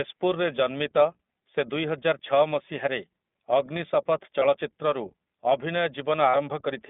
କେଶପୁରରେ ଜନ୍ମିତ, ସେ ଦୁଇହଜାରଛଅ ମସିହାରେ 'ଅଗ୍ନିଶପଥ୍' ଚଳଚ୍ଚିତ୍ରରୁ ଅଭିନୟ ଜୀବନ ଆରମ୍ଭ କରିଥିଲେ